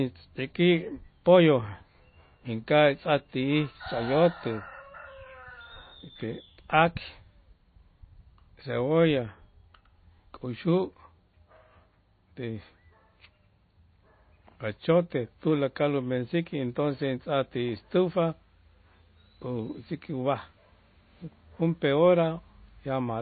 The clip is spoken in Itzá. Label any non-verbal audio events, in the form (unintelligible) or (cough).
(unintelligible) pollo inka'aj tz'aj ti'ij chayote etel ak', cebolla, k'uxu' ete achote tulakal ub'ensik, etonces tz'aj ti estufa utziki ub'aj junp'ee hora ya ma'lo'.